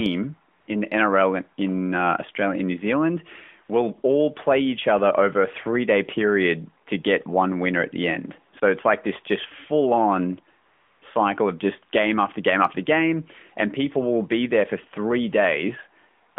team in the NRL in uh, Australia in New Zealand will all play each other over a three day period to get one winner at the end. So it's like this just full on cycle of just game after game after game, and people will be there for three days